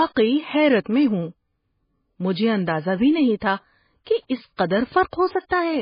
واقعی حیرت میں ہوں۔ مجھے اندازہ بھی نہیں تھا کہ اس قدر فرق ہو سکتا ہے!